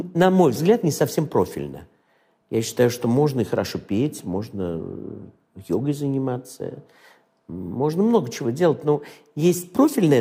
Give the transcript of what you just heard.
на мой взгляд, не совсем профильно. Я считаю, что можно и хорошо петь, можно э, йогой заниматься, можно много чего делать, но есть профильное